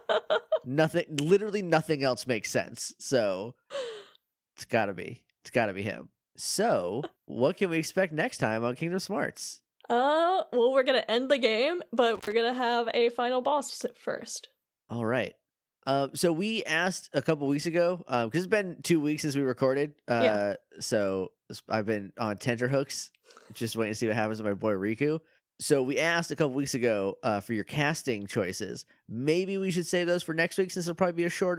nothing, literally nothing else makes sense. So it's gotta be, it's gotta be him. So what can we expect next time on Kingdom Smarts? Uh, well, we're gonna end the game, but gonna have a final boss first. All right. Uh, so we asked a couple weeks ago because uh, it's been two weeks since we recorded. Uh, yeah. So I've been on tenterhooks, just waiting to see what happens with my boy Riku. So we asked a couple weeks ago uh, for your casting choices. Maybe we should save those for next week since it'll probably be a shorter